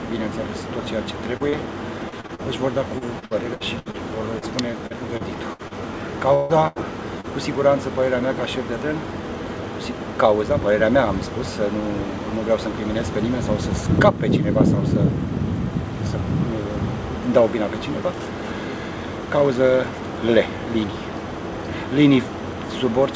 bineînțeles, tot ceea ce trebuie, își vor da cu părerea și vor spune verdictul. Cauza, cu siguranță, părerea mea ca șef de tren, cauza, părerea mea am spus, să nu, nu vreau să incriminez pe nimeni sau să scap pe cineva sau să, să dau vina pe cineva, cauză le linii. Linii sub orice